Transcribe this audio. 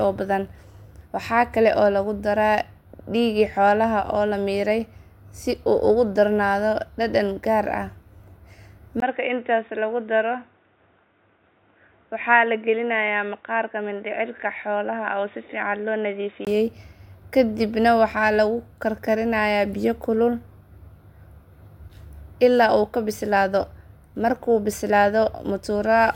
oo badan. Waxa kale oo lagu daraa dhiigii xoolaha oo la miiray si uu ugu darnaado dhadhan gaar ah. Marka intaas la isku daro, waxaa la gelinayaa maqaarka mindhicirka xoolaha oo si fiican loo nadiifiyey. Kadib waxaa lagu karkarinayaa biyo kulul ilaa uu ka bislaado. Markuu bislaado, mutura